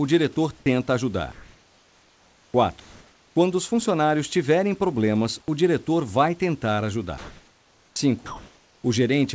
o diretor tenta ajudar. 4. Quando os funcionários tiverem problemas, o diretor vai tentar ajudar. 5. O gerente